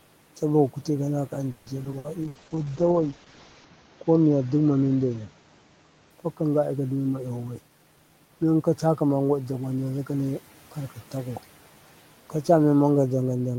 sabi kuti ngana ka ance kodowai ma mendene pokkonga acka di mem ma "ya bai men ka chakama sai kanai kar katoko kacha memma sai ngaja